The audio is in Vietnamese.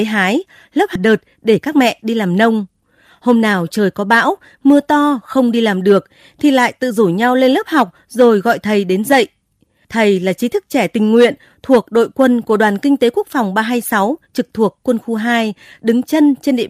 hái, lớp đợt để các mẹ đi làm nông hôm nào trời có bão, mưa to, không đi làm được, thì lại tự rủ nhau lên lớp học rồi gọi thầy đến dạy. Thầy là trí thức trẻ tình nguyện thuộc đội quân của Đoàn Kinh tế Quốc phòng 326 trực thuộc quân khu 2, đứng chân trên địa